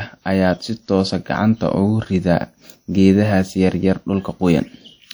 ah ayaa si toos ah gacanta ugu rida geedahaas yar-yar dhulka qoyan.